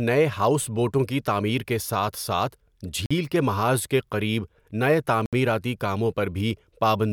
نئے ہاؤس بوٹوں کی تعمیر کے ساتھ ساتھ جھیل کے محاذ کے قریب نئے تعمیراتی کاموں پر بھی پابندی